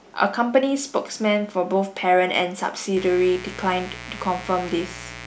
a company spokesman for both parent and subsidiary declined to confirm this